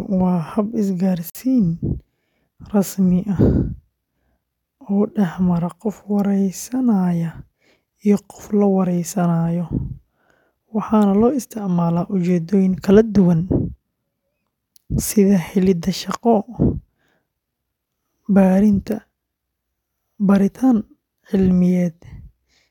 waa hab isgaarsiin rasmi ah oo dhex mara qof waraysanaya iyo qof la wareysanayo, waxaana loo isticmaalaa ujeeddooyin kala duwan sida helidda shaqo, baaritaan cilmiyeed,